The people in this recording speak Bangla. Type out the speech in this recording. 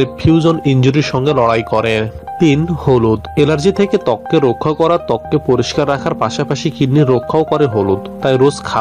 রেফিউজন ইঞ্জুরির সঙ্গে লড়াই করে তিন হলুদ এলার্জি থেকে ত্বককে রক্ষা করা ত্বককে পরিষ্কার রাখার পাশাপাশি কিডনি রক্ষাও করে হলুদ তাই রোজ